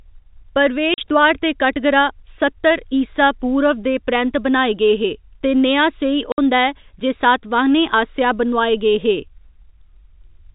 प्रवेशद्वार ते कटघरा सत्तर ईसा पूर्व दे परैंत्त बनाए गे हे, ते नेहा सेही होंदा ऐ जे सातवाहनें आसेआ बनोआए गे हे।